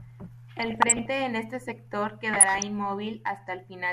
El frente en este sector quedará inmóvil hasta el final